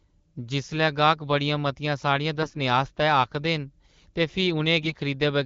जिसलै गाह्क बड़ियां मतियां साड़ियां दस्सने आस्तै आखदे न ते फ्ही उʼनें गी खरीदे